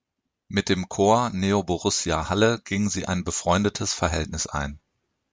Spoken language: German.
Mit dem Corps Neoborussia Halle ging sie ein befreundetes Verhältnis ein.